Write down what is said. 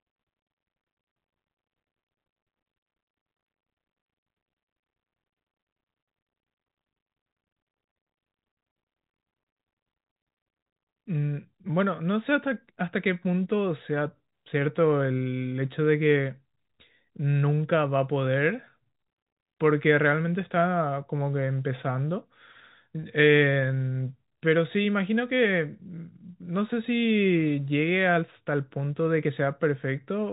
Mm, bueno, no sé hasta, hasta qué punto sea cierto el hecho de que nunca va a poder, porque realmente está como que empezando. En- pero sí, imagino que mm, no sé si llegue hasta el punto de que sea perfecto